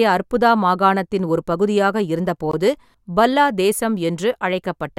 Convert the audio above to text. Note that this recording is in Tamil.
அற்புதா மாகாணத்தின் ஒரு பகுதியாக இருந்தபோது பல்லா-தேசம் என்று அழைக்கப்பட்டது.